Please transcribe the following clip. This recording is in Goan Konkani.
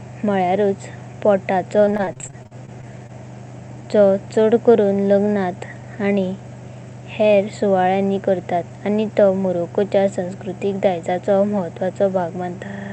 म्हालयारुच पोटाचो। नाच जों चड कडून लग्नात आनी हेर सुवल्याणी करतात। आनी हेर ति मोरोक्को चा सांस्कृतिक धायजाचो महत्वाचो भाग आसा।